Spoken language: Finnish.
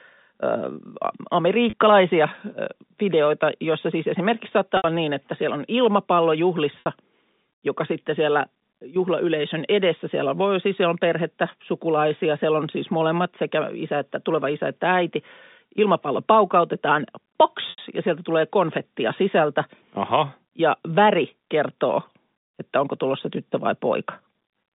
amerikkalaisia videoita, jossa siis esimerkiksi saattaa olla niin, että siellä on ilmapallo juhlissa, joka sitten siellä juhlayleisön edessä, siellä voi siis siellä on perhettä, sukulaisia, siellä on siis molemmat sekä isä että, tuleva isä että äiti. Ilmapallo paukautetaan, box, ja sieltä tulee konfettia sisältä. Aha. Ja väri kertoo, että onko tulossa tyttö vai poika.